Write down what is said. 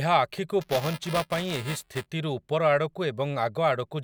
ଏହା ଆଖିକୁ ପହଞ୍ଚିବା ପାଇଁ ଏହି ସ୍ଥିତିରୁ ଉପରଆଡ଼କୁ ଏବଂ ଆଗଆଡ଼କୁ